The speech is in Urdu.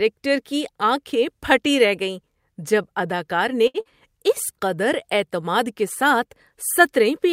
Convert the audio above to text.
ڈائریکٹر کی آنکھیں پھٹی رہ گئیں جب اداکار نے اس قدر اعتماد کے ساتھ سطریں